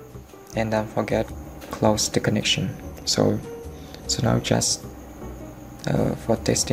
and don't forget close the connection so so now just uh, for testing